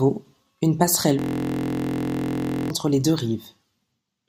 une passerelle entre les deux rives.